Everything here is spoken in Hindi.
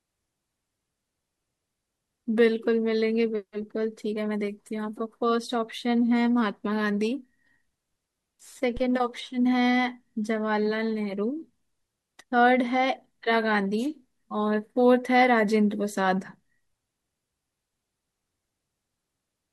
बिल्कुल मिलेंगे बिल्कुल ठीक है मैं देखती हूँ आपका फर्स्ट ऑप्शन है महात्मा गांधी सेकंड ऑप्शन है जवाहरलाल नेहरू थर्ड है इंदिरा गांधी और फोर्थ है राजेंद्र प्रसाद